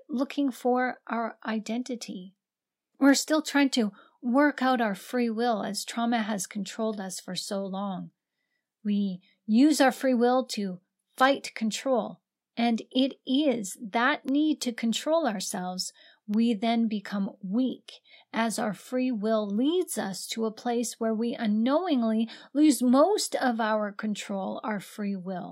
looking for our identity. We're still trying to work out our free will as trauma has controlled us for so long. We use our free will to fight control. And it is that need to control ourselves. We then become weak as our free will leads us to a place where we unknowingly lose most of our control, our free will.